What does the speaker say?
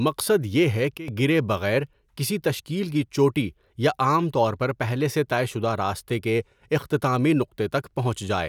مقصد یہ ہے کہ گرے بغیر کسی تشکیل کی چوٹی یا عام طور پر پہلے سے طے شدہ راستے کے اختتامی نقطہ تک پہنچ جائے۔